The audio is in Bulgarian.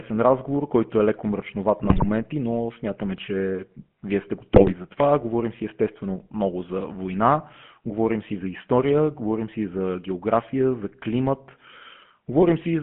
разговор, който е леко мрачноват на моменти, но смятаме, че вие сте готови за това. Говорим си естествено много за война, говорим си за история, говорим си за география, за климат, Говорим си и